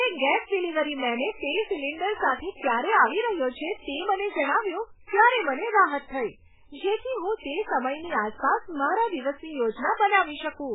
Gas delivery મેને તે cylinder સાથે ક્યારે આવી રહ્યો છે તે મને જણાવ્યું ત્યારે મને રાહત થઈ, જેથી હું તે સમયની આસપાસ મારા દિવસની યોજના બનાવી શકું.